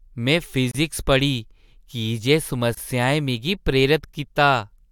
में फिज़िक्स पढ़ी की जे समस्याएं मिगी प्रेरत कीता।